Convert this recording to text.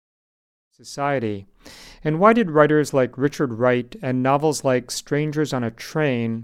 the idea of society? And why did writers like Richard Wright and novels like Strangers on a Train